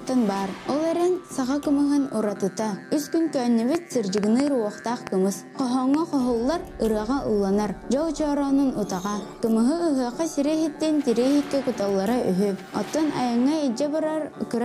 бар. Ол әрін саға кымығын ұратыта. Үс күн көннебет сіржігіні руақтақ кымыз. Қоғаңа қоғыллар ұраға ұланар. Жау жаранын ұтаға. Кымығы ұғақа сирехеттен тирехетке күталлары үхіп. Оттын аяңа әйджі барар күрә